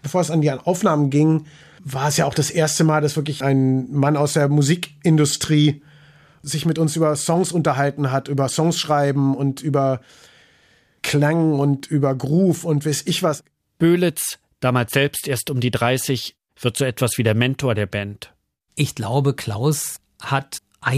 Bevor es an die Aufnahmen ging, war es ja auch das erste Mal, dass wirklich ein Mann aus der Musikindustrie sich mit uns über Songs unterhalten hat, über Songs schreiben und über Klang und über Groove und weiß ich was. Böhlitz, damals selbst erst um die 30, wird so etwas wie der Mentor der Band. Ich glaube, Klaus hat